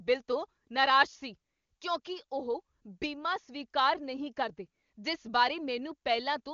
bill ਤੋਂ ਨਾਰਾਜ਼ ਸੀ ਕਿਉਂਕਿ ਉਹ ਬੀਮਾ ਸਵੀਕਾਰ ਨਹੀਂ ਕਰਦੇ ਜਿਸ ਬਾਰੇ ਮੈਨੂੰ ਪਹਿਲਾਂ ਤੋਂ